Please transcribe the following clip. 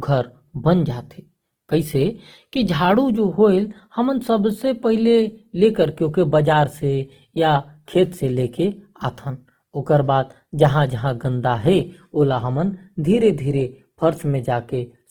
सुघर हो जायल। हमन झाड़ू के बाजार से लेके आ थें या खेत से । हमन रोज सुबह उठ के झाड़ू के द्वारा हे साफ